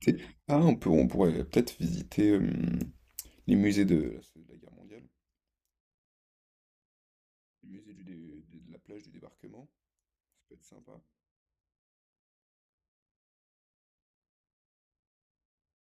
Ah, on peut on pourrait peut-être visiter euh, les musées de la, de la guerre mondiale, les musées du dé- de, de la plage du débarquement. Ça peut être sympa.